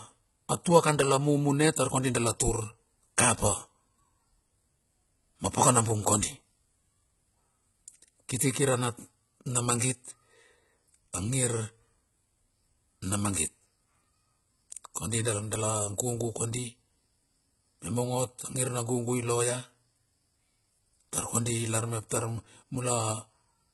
a tuka dala mumune e tar kodi dala tur kapa ma pakanabung kodi, kiti kir a nat na magit, a angir na magit. Kondi dala nudala gugu kodi. Na bong ot a ngir na gugu ilo ia tar kondi lar mep tar mula